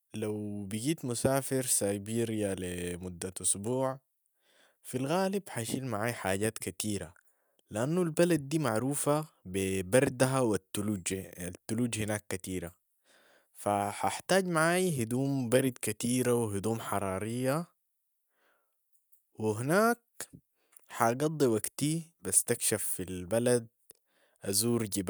لو بقيت مسافر سيبيريا لي مدة أسبوع، في الغالب حاشل معاي حاجات كتيرة، لأنو البلد دي معروفة بي بردها و التلوج، التلوج هناك كتيرة، فححتاج معاي هدوم برد كتيرة و هدوم حرارية و هناك حقضي وقتي بستكشف في البلد أزور جبال